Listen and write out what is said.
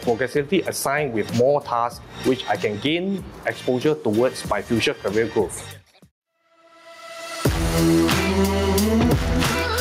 progressively assigned with more tasks which I can gain exposure towards my future career growth.